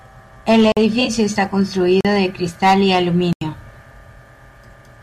El edificio está construido de cristal y aluminio.